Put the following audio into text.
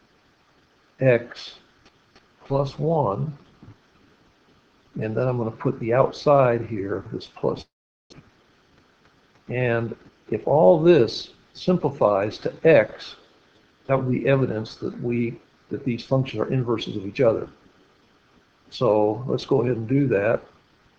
x plus 1, and then I'm going to put the outside here, this plus And if all this simplifies to x, that would be evidence that we that these functions are inverses of each other. So let's go ahead and do that.